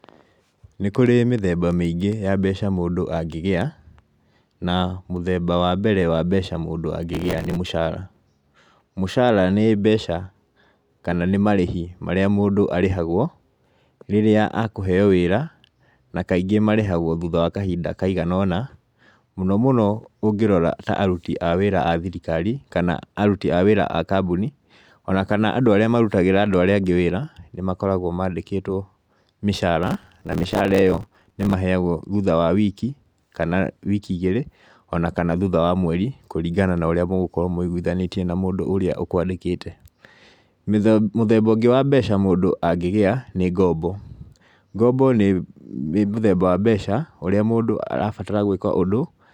Nĩkŭrĩ mĩtheba mĩingĩ ya mbeca mŭndŭ angĩgĩa, na mŭtheba wa mbere wa mbeca mŭndŭ angĩgĩa nĩ mŭcara. mŭcara nĩ mbeca, kana nĩ marĩhi marĩa mŭndŭ arĩhagwo, rĩrĩa akŭheo wĩĩra, na kaingĩ marĩhagwo thŭtha wa kahinda kaigana ona, mŭno mŭno ŭngĩrora ta arŭti a wĩĩra a thirikari kana arŭti a wĩĩra a kambŭni, ona kana andŭ arĩa marŭtagĩra andŭ arĩa angĩ wĩĩra nĩmakoragwo madĩkĩtwo mĩcara na mĩcara ĩyo nĩmaheagwo thŭtha wa wiki kana wiki igĩrĩ ona kana thŭtha wa mweri kŭringana na ŭrĩa mŭgŭkorwo maŭogwithanĩtiĩ na mŭndŭ ŭrĩa ŭkwadĩkĩte. Mŭtheba ŭrĩa ŭngĩ wa mbeca mŭndŭ angĩgĩa nĩ ngombo. ngombo nĩ mŭtheba wa mbeca ŭrĩa mŭndŭ arabatara gwĩka ŭndŭ